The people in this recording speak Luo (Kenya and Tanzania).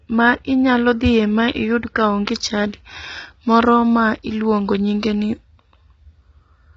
ma inyalo dhiye mi iyud ka onge chadi moro ma iluongo nyinge